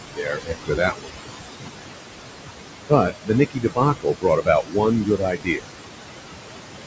there after that one. But the Nikki debacle brought about one good idea.